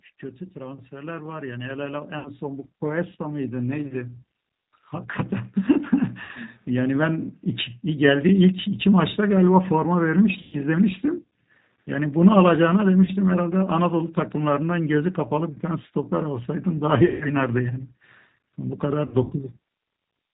kötü transferler var yani. El ele en son bu Cuesta mıydı, neydi? Hakikaten. Yani ben iki, geldiği ilk iki maçta galiba forma vermişti, izlemiştim. Yani bunu alacağına demiştim herhalde Anadolu takımlarından gözü kapalı bir tane stoper alsaydın daha iyi oynardı yani. Yani Bu kadar dokuz.